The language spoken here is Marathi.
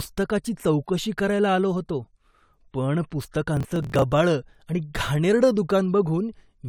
पुस्तकाची चौकशी करायला आलो होतो पण पुस्तकांचं गबाळं आणि घाणेरडं दुकान बघून